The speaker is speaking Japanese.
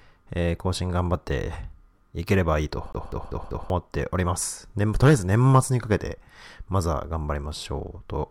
えー、更新頑張っていければいいと思っております。で、とりあえず年末にかけて、まずは頑張りましょうと